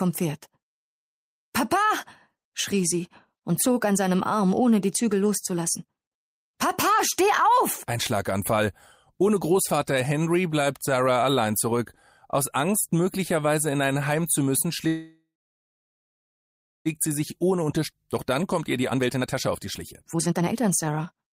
vom Pferd. Papa! schrie sie und zog an seinem Arm, ohne die Zügel loszulassen. Papa, steh auf! Ein Schlaganfall. Ohne Großvater Henry bleibt Sarah allein zurück. Aus Angst, möglicherweise in ein Heim zu müssen, schlägt sie sich ohne Unterstützung Doch dann kommt ihr die Anwältin Natascha auf die Schliche. Wo sind deine Eltern, Sarah?